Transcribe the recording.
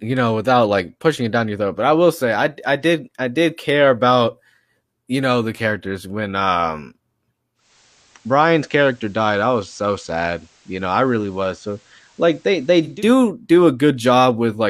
you know, without like pushing it down your throat. But I will say I I did I did care about you know the characters when um Bryan's character died, I was so sad. You know, I really was. So like they they do do a good job with like